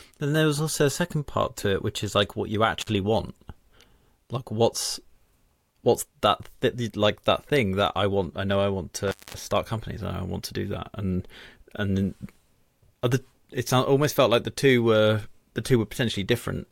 Then there was also a second part to it, which is like what you actually want. Like, what's what's that th- like that thing that I want? I know I want to start companies and I want to do that, and and It almost felt like the two were the two were potentially different